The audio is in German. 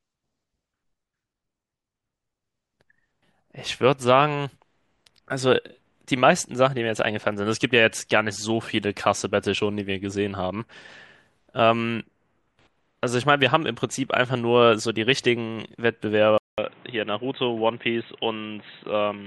ich würde sagen, also die meisten Sachen, die mir jetzt eingefallen sind, es gibt ja jetzt gar nicht so viele krasse Battle schon, die wir gesehen haben. Ähm, Also ich meine, wir haben im Prinzip einfach nur so die richtigen Wettbewerber hier Naruto, One Piece und ähm,